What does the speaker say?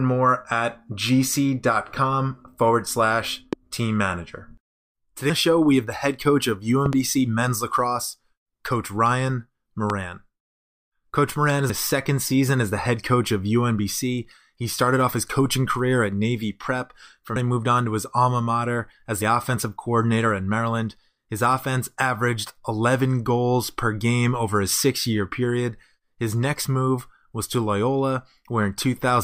more at gc.com forward slash team manager. Today the show, we have the head coach of UMBC men's lacrosse, Coach Ryan Moran. Coach Moran is his second season as the head coach of UMBC. He started off his coaching career at Navy Prep. From he moved on to his alma mater as the offensive coordinator in Maryland. His offense averaged 11 goals per game over a six year period. His next move was to Loyola, where in